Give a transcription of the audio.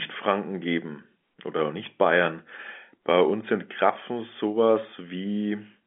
Franken geben oder nicht Bayern. Bei uns sind Krapfen sowas wie